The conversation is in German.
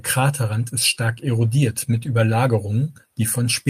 Kraterrand ist stark erodiert mit Überlagerungen, die von